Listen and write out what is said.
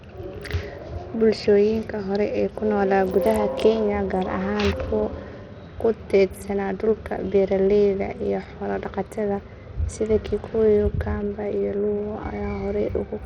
Bulshooyinka hore ee ku noolaa gudaha Kenya, gaar ahaan kuwa ku teedsanaa dhulka beeraleyda iyo xoolo-dhaqatada sida Kikuyu, Kamba, iyo Luo, ayaa horey uga